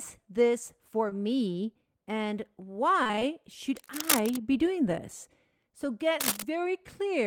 this for me and why should I be doing this? So get very clear